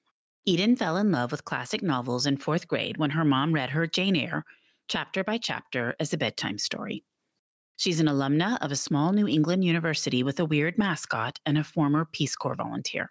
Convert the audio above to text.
Eden fell in love with classic novels in fourth grade when her mom read her Jane Eyre, chapter by chapter, as a bedtime story. She's an alumna of a small New England university with a weird mascot and a former Peace Corps volunteer.